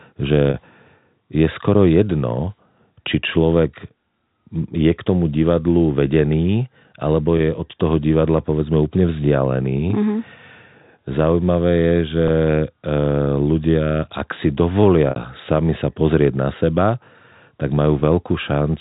že je skoro jedno, či človek je k tomu divadlu vedený, alebo je od toho divadla povedzme úplne vzdialený. Mm-hmm Zaujímavé je, že e, ľudia, ak si dovolia sami sa pozrieť na seba, tak majú veľkú šancu